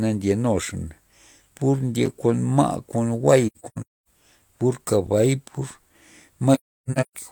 na ndyenu pur ndye kon ma' ndye kon jwa'y ndye pur kabay pur ma'ya nak